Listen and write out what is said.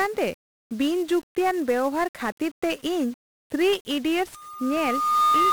ᱨᱮ ᱵᱤᱱᱼᱡᱩᱠᱛᱤᱭᱟᱱ ᱵᱮᱣᱦᱟᱨ ᱠᱷᱟᱹᱛᱤᱨᱛᱮ ᱤᱧ "᱓ ᱤᱰᱤᱭᱚᱴᱥ "ᱧᱮᱞ ᱤᱧ